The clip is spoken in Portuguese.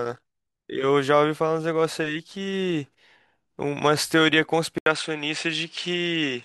Eu já ouvi falar uns negócios aí que. umas teorias conspiracionistas de que